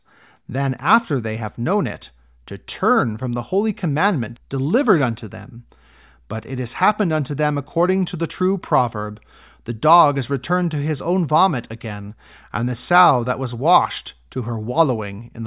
than after they have known it, to turn from the holy commandment delivered unto them. But it has happened unto them according to the true proverb The dog is returned to his own vomit again, and the sow that was washed to her wallowing in the